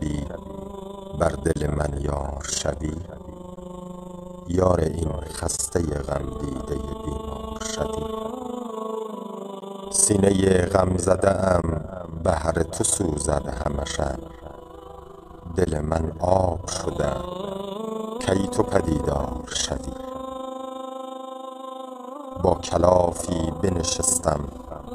بر دل من یار شوی یار این خسته غم دیده بیمار شوی سینه غم زده ام بهر تو سوزد همشب دل من آب شده کی تو پدیدار شوی با کلافی بنشستم